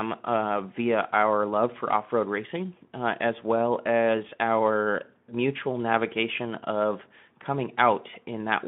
uh, via our love for off road racing, uh, as well as our mutual navigation of coming out in that